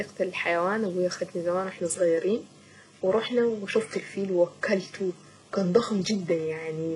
الحيوان واحنا صغيرين ورحنا وشفت الفيل ووكلته كان ضخم جدا يعني